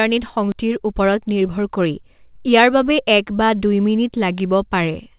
Internet সংযোগৰ গতিৰ ওপৰত নিৰ্ভৰ কৰি ইয়াৰ বাবে এক বা দুই মিনিট লাগিব পাৰে।